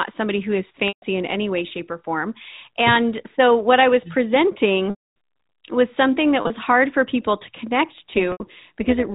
somebody who is fancy in any way, shape, or form. And so, what I was presenting was something that was hard for people to connect to because it